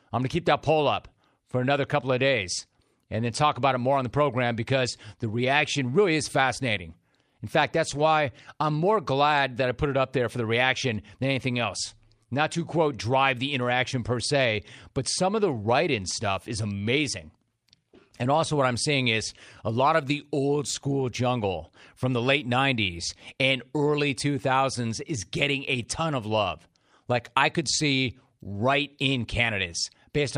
I'm going to keep that poll up for another couple of days and then talk about it more on the program because the reaction really is fascinating. In fact, that's why I'm more glad that I put it up there for the reaction than anything else. Not to quote, drive the interaction per se, but some of the write in stuff is amazing. And also, what I'm seeing is a lot of the old school jungle from the late 90s and early 2000s is getting a ton of love. Like, I could see right in candidates based